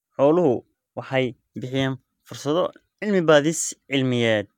Xooluhu waxay bixiyaan fursado cilmi-baadhis cilmiyeed.